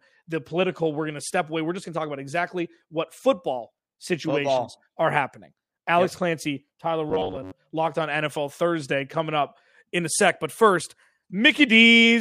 the political, we're going to step away. We're just going to talk about exactly what football situations football. are happening. Alex yep. Clancy, Tyler Rowland, locked on NFL Thursday coming up in a sec. But first, Mickey D's,